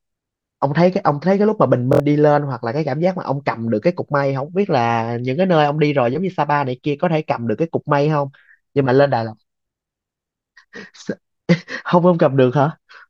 ông thấy cái ông thấy cái lúc mà bình minh đi lên hoặc là cái cảm giác mà ông cầm được cái cục mây không biết là những cái nơi ông đi rồi giống như Sapa này kia có thể cầm được cái cục mây không nhưng mà lên Đà Lạt s- không không cầm được hả